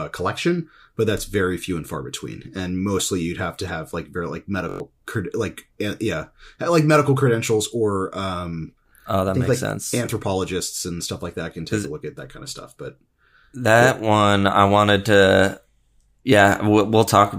collection, but that's very few and far between. And mostly, you'd have to have like very like medical, like eh, yeah, eh, like medical credentials or um, Oh, that makes like sense. Anthropologists and stuff like that can take a look at that kind of stuff. But that yeah. one, I wanted to yeah, we'll, we'll talk